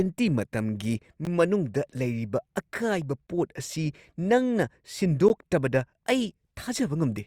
ꯃꯇꯝꯒꯤ ꯃꯅꯨꯡꯗ ꯂꯩꯔꯤꯕ ꯑꯀꯥꯏꯕ ꯄꯣꯠ ꯑꯁꯤ ꯅꯪꯅ ꯁꯤꯟꯗꯣꯛꯇꯕꯗ ꯑꯩ ꯊꯥꯖꯕ ꯉꯝꯗꯦ